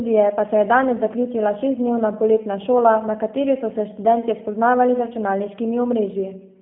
študije pa se je danes zaključila šestdnevna poletna šola, na kateri so se študentje spoznavali z računalniškimi omrežji.